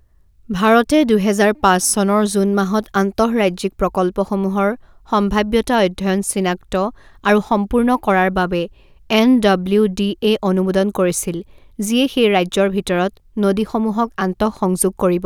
ভাৰতে দুহেজাৰ পাঁচ চনৰ জুন মাহত আন্তঃৰাজ্যিক প্ৰকল্পসমূহৰ সম্ভাৱ্যতা অধ্যয়ন চিনাক্ত আৰু সম্পূৰ্ণ কৰাৰ বাবে এনডব্লিউডিএ অনুমোদন কৰিছিল যিয়ে সেই ৰাজ্যৰ ভিতৰত নদীসমূহক আন্তঃসংযোগ কৰিব।